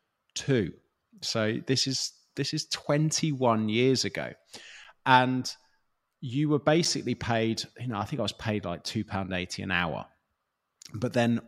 So this is this is 21 years ago, and you were basically paid. You know, I think I was paid like two pound eighty an hour, but then